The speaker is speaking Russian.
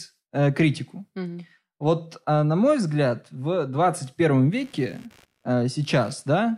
э, критику. Угу. Вот, а, на мой взгляд, в 21 веке сейчас, да,